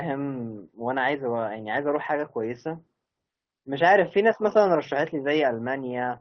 فاهم وانا عايز أ- يعني عايز اروح حاجه كويسه مش عارف في ناس مثلا رشحت لي زي المانيا